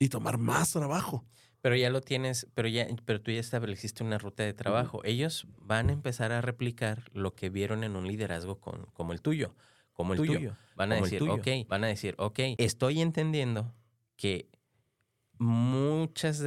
y tomar más trabajo. Pero ya lo tienes, pero ya, pero tú ya estableciste una ruta de trabajo. Ellos van a empezar a replicar lo que vieron en un liderazgo con, como el tuyo, como el tuyo. Van a decir, ok, estoy entendiendo que muchas de